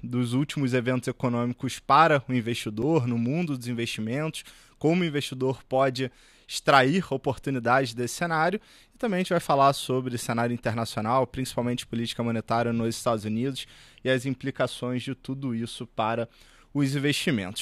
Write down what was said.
dos últimos eventos econômicos para o investidor no mundo dos investimentos, como o investidor pode extrair oportunidades desse cenário. E também a gente vai falar sobre cenário internacional, principalmente política monetária nos Estados Unidos e as implicações de tudo isso para o os investimentos.